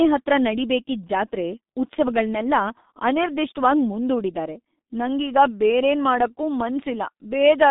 ಹತ್ರ ನಡೀಬೇಕಿದ್ ಜಾತ್ರೆ, ಉತ್ಸವಗಳ್ನೆಲ್ಲ ಅನಿರ್ದಿಷ್ಟ್‌ವಾಗಿ ಮುಂದೂಡಿದಾರೆ, ನಂಗೀಗ ಬೇರೇನ್‌ ಮಾಡಕ್ಕೂ ಮನ್ಸಿಲ್ಲ..